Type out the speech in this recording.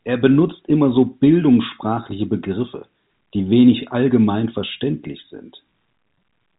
Er benutzt immer so bildungssprachliche Begriffe, die wenig allgemeinverständlich sind.